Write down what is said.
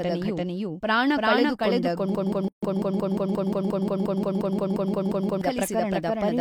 ಘಟನೆಯು ಪ್ರಾಣ ಕಳೆದುಕೊಂಡ ಪ್ರಕರಣದ